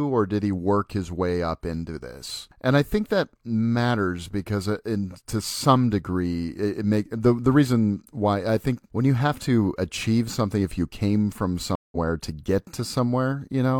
or did he work his way up into this? And I think that matters because, uh, in, to some degree, it, it make the, the reason why I think when you have to achieve something, if you came from somewhere to get to somewhere, you know,